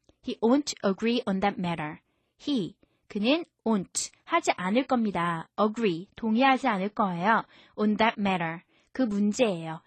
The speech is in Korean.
He won't agree on that matter. He, 그는 won't, 하지 않을 겁니다. agree, 동의하지 않을 거예요. on that matter. 그 문제예요.